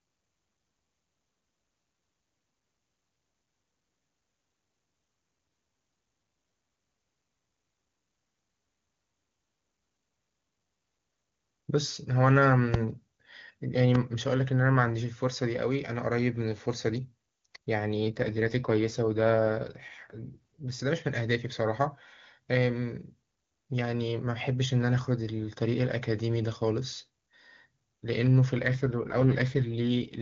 بس هو انا م- يعني مش هقولك ان انا ما عنديش الفرصة دي قوي انا قريب من الفرصة دي يعني تقديراتي كويسة وده ح- بس ده مش من اهدافي بصراحة أم، يعني ما بحبش ان انا اخد الطريق الاكاديمي ده خالص لانه في الاخر والاول والاخر ليه